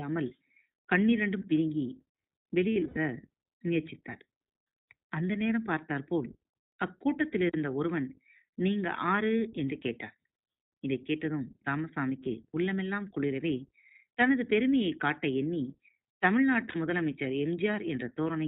தெரியாமல் கண்ணிரண்டும் பிரிங்கி வெளியில் வர முயற்சித்தார் அந்த நேரம் பார்த்தாற்போல் அக்கூட்டத்தில் இருந்த ஒருவன் நீங்க ஆறு என்று கேட்டான் இதை கேட்டதும் ராமசாமிக்கு உள்ளமெல்லாம் குளிரவே தனது பெருமையை காட்ட எண்ணி தமிழ்நாட்டு முதலமைச்சர் எம்ஜிஆர் என்ற தோரணையில்